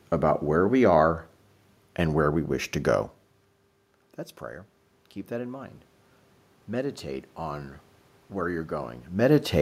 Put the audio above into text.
about where we are and where we wish to go. That's prayer. Keep that in mind. Meditate on where you're going. Meditate